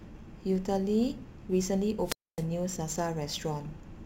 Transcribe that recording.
Eulalie recently new Salsa restaurant